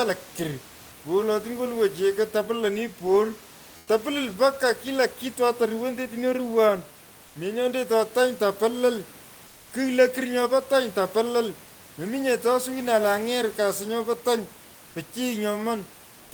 lokurr. Ombowolo otini koluwon cheko tapilil ani por. tapilil mpaka kila kitu ata ruwende otini ruwan npopo tany tapilil. Mominye tosuwinan lo anyer kasi nyopo tany. pichiy nyoman.